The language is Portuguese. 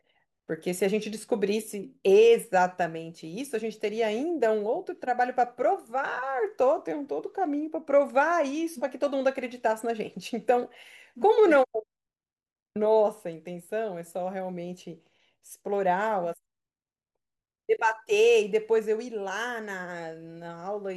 Porque se a gente descobrisse exatamente isso, a gente teria ainda um outro trabalho para provar todo, tem um todo caminho para provar isso, para que todo mundo acreditasse na gente. Então, como não é nossa intenção, é só realmente explorar o debater e depois eu ir lá na, na aula e